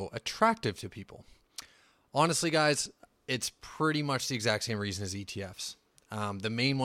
attractive to people. Honestly, guys, it's pretty much the exact same reason as ETFs. Um, the main